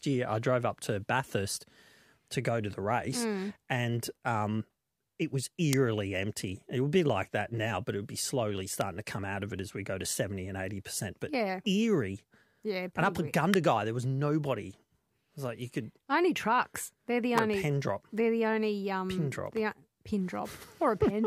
year I drove up to Bathurst to go to the race, mm. and um, it was eerily empty. It would be like that now, but it would be slowly starting to come out of it as we go to 70 and 80%. But yeah. eerie. Yeah. And up at Gundagai, there was nobody. It was like you could. Only trucks. They're the only. Pen drop. They're the only. Um, pin drop. The, pin drop. Or a pen.